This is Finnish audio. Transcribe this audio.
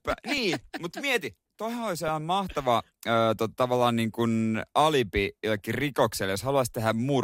niin, mutta mieti, toihan olisi ihan mahtava ö, to, tavallaan niin kuin alibi jollekin rikokselle, jos haluaisi tehdä